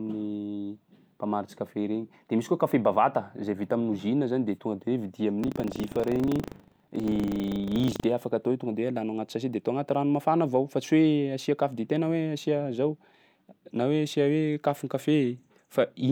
amin'ny mpamarotsy kafe regny. De misy koa kafe bavata zay vita amin'ny ozinina zany tonga de tonga de vidia amin'ny mpanjifa regny izy de afaka atao hoe tonga de alanao agnaty sachet de atao agnaty rano mafana avao fa tsy hoe asià kafy dite na hoe asià zao, na hoe asià hoe kafon-kafe fa igny